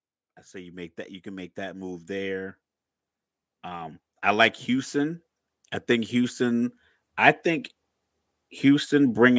I say you make that you can make that move there. Um, I like Houston. I think Houston. I think Houston bringing